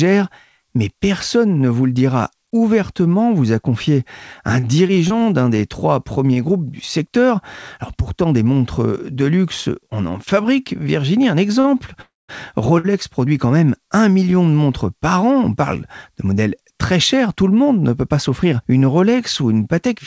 gère, mais personne ne vous le dira ouvertement, vous a confié un dirigeant d'un des trois premiers groupes du secteur. Alors pourtant, des montres de luxe, on en fabrique. Virginie, un exemple. Rolex produit quand même un million de montres par an. On parle de modèles très chers. Tout le monde ne peut pas s'offrir une Rolex ou une Patek